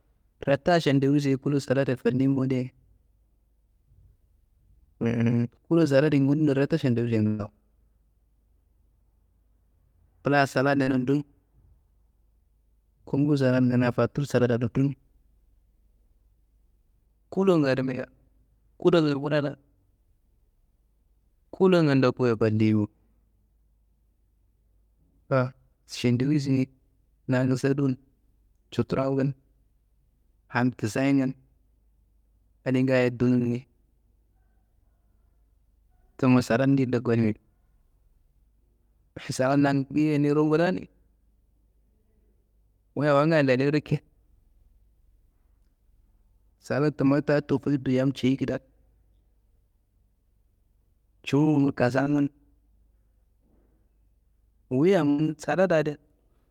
reta šendiwuši- ye kulo saladi ye fandimi bo de. Hu kulo saladiye ngundo rata šendiwušiye nglawa. Pla saladiye nondun, gumbu saladiyena fatur salada da dun. Kulonga rimina, kulonga kura na? Kulonga n ndokuye falli bo. An šendiwušiye nangu sodu n cuturongu n, hal tisayinan adi ngaaye dunun ni tumu salad ndido gonimi. Hisalad ndan biyenuro ngulani, wuyi awo ngaaye ladu riki, salad tumma ta tofoyid do yam ceyi kida, jowuro kasangun, wuyi hamman saladadi